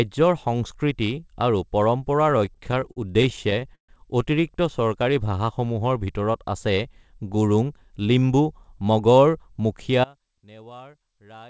ৰাজ্যৰ সংস্কৃতি আৰু পৰম্পৰা ৰক্ষাৰ উদ্দেশ্যে অতিৰিক্ত চৰকাৰী ভাষাসমূহৰ ভিতৰত আছে গুৰুং, লিম্বু, মগৰ, মুখীয়া,